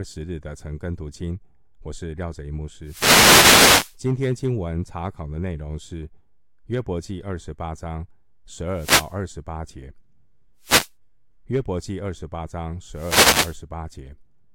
十日的晨更读经。我是廖子怡牧师。今天经文查考的内容是约伯记二十八章十二到二十八节。约伯记二十八章十二到二十八节，